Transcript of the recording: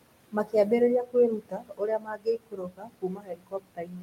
Makĩambĩrĩria kwĩruta ũrĩa mangĩikũrũka kuuma herikopta-inĩ.